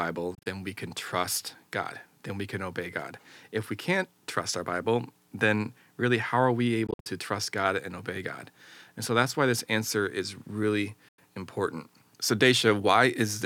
Bible, then we can trust God, then we can obey God. If we can't trust our Bible, then really, how are we able to trust God and obey God? And so that's why this answer is really important. So, Dacia, why is